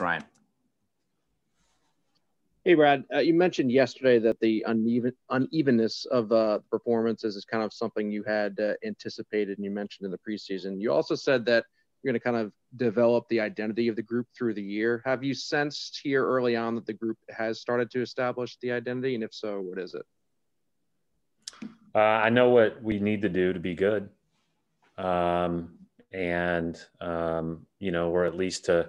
ryan Hey, Brad, uh, you mentioned yesterday that the uneven, unevenness of uh, performances is kind of something you had uh, anticipated and you mentioned in the preseason. You also said that you're going to kind of develop the identity of the group through the year. Have you sensed here early on that the group has started to establish the identity? And if so, what is it? Uh, I know what we need to do to be good. Um, and, um, you know, we're at least to